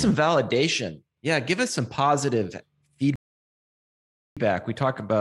some validation. Yeah, give us some positive feedback. We talk about